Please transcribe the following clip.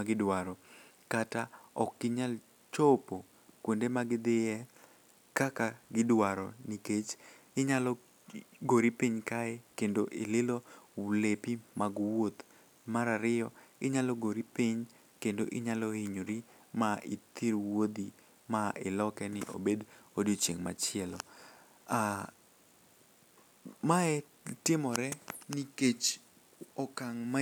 magidwaro kata okginyal chopo kuonde magidhiye kaka gidwaro nikech inyalo gori piny kae kendo ililo lepi mag wuoth. Mar ariyo inyalo gori piny kendo inyalo hinyore ma ithir wuodhi ma iloke ni obed odiechieng' machielo. Ah, mae timore nikech okang' ma